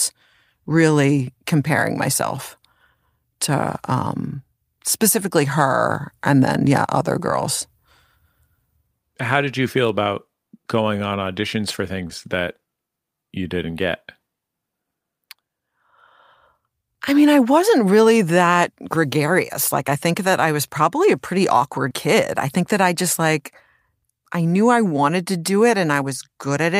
really comparing myself to um, specifically her and then, yeah, other girls. How did you feel about going on auditions for things that you didn't get? I mean, I wasn't really that gregarious. Like, I think that I was probably a pretty awkward kid. I think that I just like, I knew I wanted to do it and I was good at